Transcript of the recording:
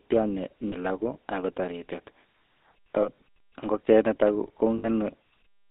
tyony ne- ne loku ako tarityet, ot ingokiet ne tai kong'en